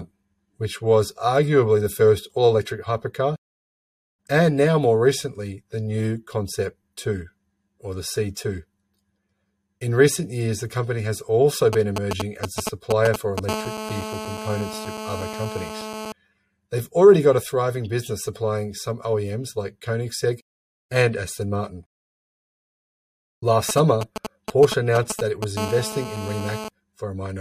which was arguably the first all electric hypercar, and now more recently, the new Concept 2, or the C2. In recent years, the company has also been emerging as a supplier for electric vehicle components to other companies. They've already got a thriving business supplying some OEMs like Koenigsegg and Aston Martin. Last summer, Porsche announced that it was investing in Rimac for a minority